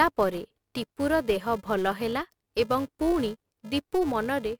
ପରେ, ଟିପୁର ଦେହ ଭଲ ହେଲା, ଏବଂ ପୁଣି ଦୀପୁ ମନରେ